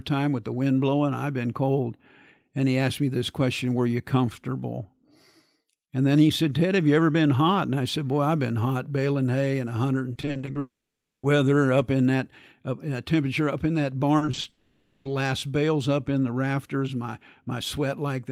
wintertime with the wind blowing, I've been cold. And he asked me this question, were you comfortable? And then he said, Ted, have you ever been hot? And I said, Boy, I've been hot baling hay in 110 degree weather up in that uh, temperature up in that barn, stuffing last bales up in the rafters, my, my sweat like